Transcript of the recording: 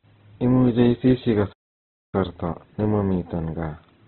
imuche isisyi kasarta nemomiten gaa